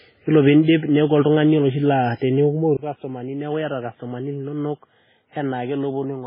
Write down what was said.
yiolo pindip neeku oltung'ani oloshi laa tenikikumoku irkastomani neeku iyata irkastomani linonok enaake loponu aing'oru